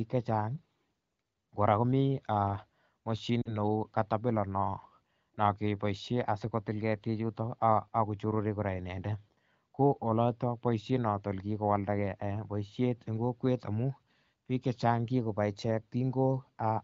chechang kora komii mashinit neu caterpillar non kiboisien asikotil ketiik chuton ako chorori kora inendet ko oloton boisiet noton kikowaldagee boisiet en kokwet amun biik chechang kikoba ichek tingok ak